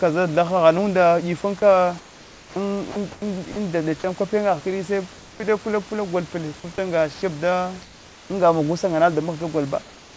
nana ndaghana inada ifukanan dadicha ankulephiya ha kdi sepideke lalaka gol piduka ta angama magh somgomtal damga golba